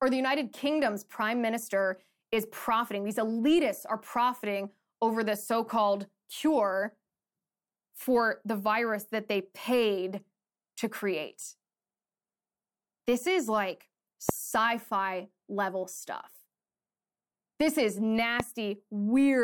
or the United Kingdom's prime minister is profiting. These elitists are profiting over the so called cure for the virus that they paid to create. This is like sci fi level stuff. This is nasty, weird,